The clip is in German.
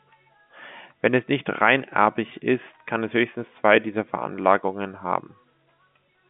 Wenn es nicht reinerbig ist, kann es höchstens zwei dieser Veranlagungen haben.